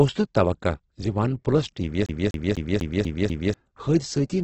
اوس نہٕ توقہٕ ز ون پلس ٹی وی یس حٲدِسٲتی